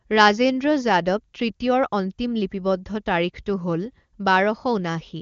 ৰাজেন্দ্ৰ যাদব তৃতীয়ৰ অন্তিম লিপিৱদ্ধ তাৰিখটো হ'ল বাৰ শ ঊনাশী।